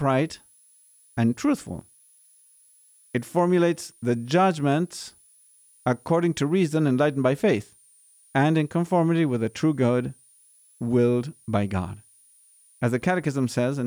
upright and truthful. It formulates the judgments according to reason enlightened by faith and in conformity with the true good willed by God. As the Catechism says in